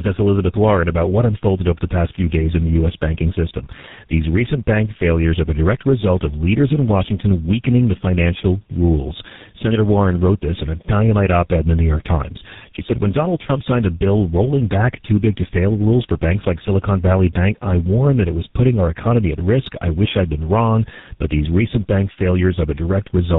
says Elizabeth Warren, about what unfolded over the past few days in the U.S. banking system. These recent bank failures are the direct result of leaders in Washington weakening the financial rules. Senator Warren wrote this in a dynamite op ed in the New York Times. She said, When Donald Trump signed a bill rolling back too big to fail rules for banks like Silicon Valley Bank, I warned that it was putting our economy at risk. I wish I'd been wrong, but these recent bank failures are the direct result